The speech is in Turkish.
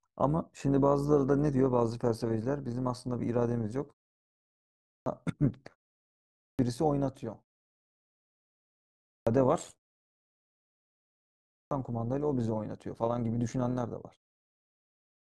ama şimdi bazıları da ne diyor bazı felsefeciler? Bizim aslında bir irademiz yok. aslında birisi oynatıyor. irade var. uzaktan kumandayla o bizi oynatıyor falan gibi düşünenler de var.